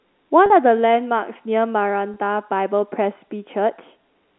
what are the landmarks near Maranatha Bible Presby Church